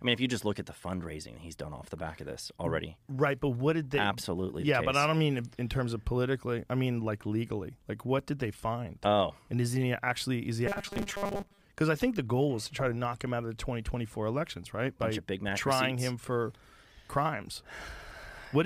I mean, if you just look at the fundraising he's done off the back of this already. Right, but what did they. Absolutely. Yeah, but I don't mean in terms of politically, I mean like legally. Like what did they find? Oh. And is he actually is he actually in trouble? Because I think the goal was to try to knock him out of the 2024 elections, right? Bunch By Big Mac trying receipts. him for crimes. What